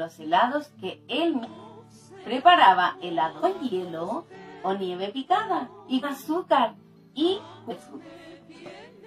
los helados que él Preparaba helados con hielo o nieve picada y azúcar y de fruta.